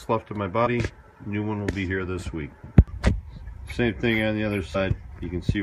left of my body. New one will be here this week. Same thing on the other side. You can see